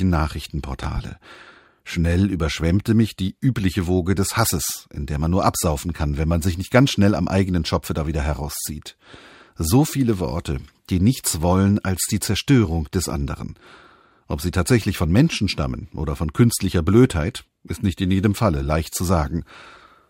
Nachrichtenportale. Schnell überschwemmte mich die übliche Woge des Hasses, in der man nur absaufen kann, wenn man sich nicht ganz schnell am eigenen Schopfe da wieder herauszieht. So viele Worte, die nichts wollen als die Zerstörung des anderen. Ob sie tatsächlich von Menschen stammen oder von künstlicher Blödheit, ist nicht in jedem Falle leicht zu sagen.